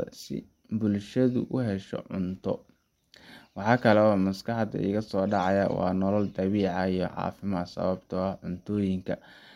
si bulshadu u hesho cunto. Waxa kale oo maskaxda iiga soo dhacaya waa noolal dabiici ah iyo caafimaad, sababtoo ah cuntooyinka